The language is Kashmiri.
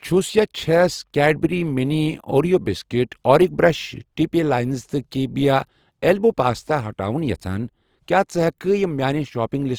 چھس چھَس کیڑبرٛی مِنی اوریو بِسکوٖٹ، اورِک برٛش ٹِپ اے لاینَر تہٕ کییا اٮ۪لبو پاستا ہٹاوُن یژھان، کیٛاہ ژٕ ہٮ۪کہٕ یِم میانہِ شاپنگ